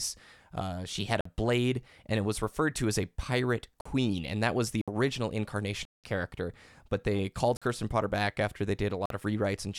Uh, she had a blade, and it was referred to as a pirate queen, and that was the original incarnation character. But they called Kirsten Potter back after they did a lot of rewrites and